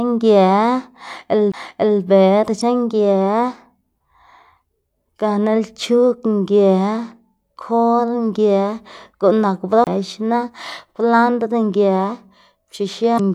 ngë, lber xna ngë, gana lchug ngë, kol ngë guꞌn nak brocoli xna, kwlandr ngë, pchoꞌx x̱ab